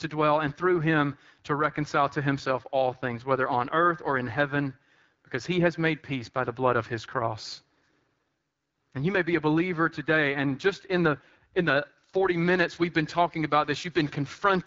to dwell, and through him to reconcile to himself all things, whether on earth or in heaven, because he has made peace by the blood of his cross. And you may be a believer today, and just in the, in the 40 minutes we've been talking about this, you've been confronted